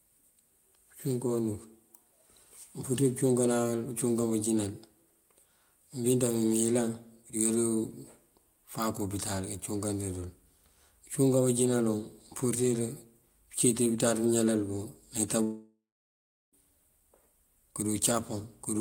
Ucí unkoo unuk mëmpurir pëcúukanan bëcúukan bajínal mëbiţe mëyëlan kafáak opital kecúukan dël. Bëcúukan bajínal wun purir pëcí dí pënţaţ pëñalal pun eyito këdu capan këdu